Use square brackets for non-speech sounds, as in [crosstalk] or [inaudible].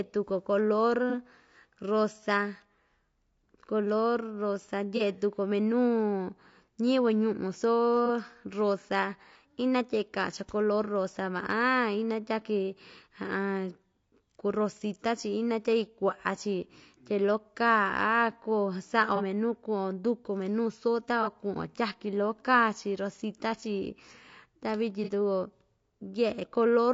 tuku‑yo color rosa color rosa ndyeꞌe tuku‑yo minuu ñiyɨvɨ ñuꞌu soo rosa ina tyaki kaa cha color rosa van aa ina tyatyi [hesitation] kuu rosita‑chi ina tyaki kuaꞌa‑chi tyai loko kaa koo saꞌa‑yo minuu kuꞌu‑yo nduku‑yo minuu soo takuan kuꞌu‑yo tyaki loko kaa‑chi rosita‑chi ta vityin tuku ndyeꞌe color.